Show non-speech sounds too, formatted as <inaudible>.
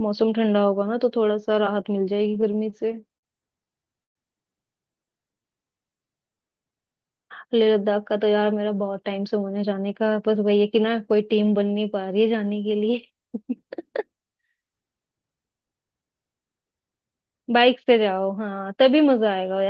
मौसम ठंडा होगा ना तो थोड़ा सा राहत मिल जाएगी गर्मी से लेह लद्दाख का तो यार मेरा बहुत टाइम से होने जाने का है। बस वही है कि ना कोई टीम बन नहीं पा रही है जाने के लिए <laughs> बाइक से जाओ हाँ तभी मजा आएगा